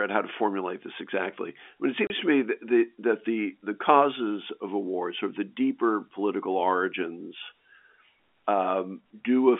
out how to formulate this exactly. But I mean, it seems to me that the that the the causes of a war, sort of the deeper political origins, um, do